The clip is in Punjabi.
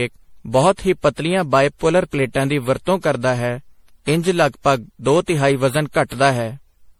ਬਹੁਤ ਹੀ ਪਤਲੀਆਂ ਬਾਇਪੋਲਰ ਪਲੇਟਾਂ ਦੀ ਵਰਤੋਂ ਕਰਦਾ ਹੈ, ਇੰਝ ਲਗਭਗ ਦੋ ਤਿਹਾਈ ਵਜ਼ਨ ਘਟਦਾ ਹੈ।